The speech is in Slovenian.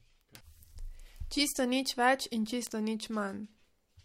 Čisto nič več in čisto nič manj.